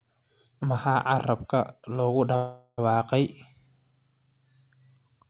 Maxaa carrabka loogu dhawaaqay!